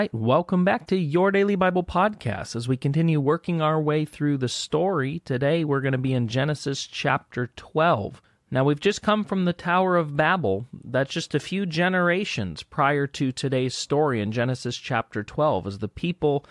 welcome back to your daily Bible podcast. As we continue working our way through the story, today we're going to be in Genesis chapter 12. Now, we've just come from the Tower of Babel. That's just a few generations prior to today's story in Genesis chapter 12, as the people,